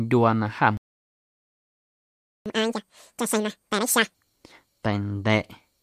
ndyuaa na jâ mꞌaaⁿyâ chaꞌxjeⁿ na ta̱reixa, ta̱nda̱ꞌ,